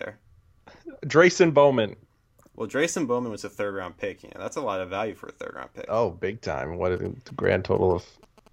there. Drayson Bowman. Well, Drayson Bowman was a third round pick. You know, that's a lot of value for a third round pick. Oh, big time. What a grand total of